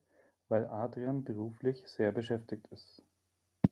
weil Adrian beruflich sehr beschäftigt ist.